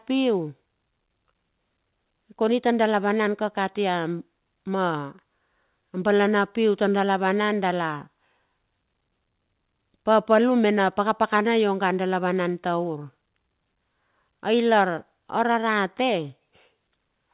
piu. Ai kondi tar dala vanan ka katia ma a bala na piu. Tar dala vanan. dala papalum me na pakapakana ionga dala vanan taur. Ai lar a rarate,